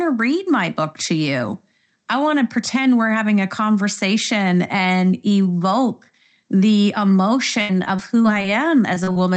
to read my book to you. I want to pretend we're having a conversation and evoke the emotion of who I am as a woman